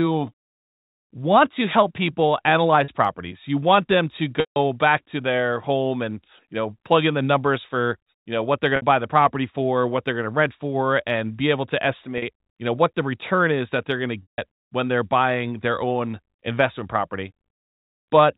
you want to help people analyze properties. You want them to go back to their home and, you know, plug in the numbers for, you know, what they're going buy the property for, what they're going to rent for and be able to estimate you know, what the return is that they're going to get when they're buying their own investment property. But